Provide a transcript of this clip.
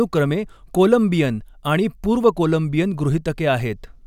अनुक्रमे कोलंबियन आणि पूर्व कोलंबियन गृहीतके आहेत.